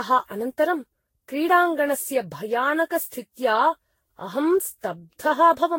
अनन्तरं क्रीडाङ्गणस्य भयानकस्थित्या अहं स्तब्धः अभवम्।